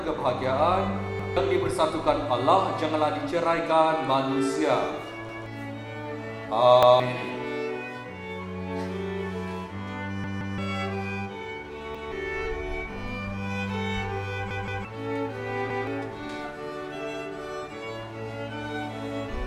kebahagiaan yang dipersatukan Allah janganlah diceraikan manusia. Amin.